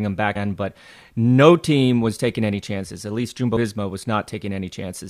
him back end, but no team was taking any chances. At least Jumbo Visma was not taking any chances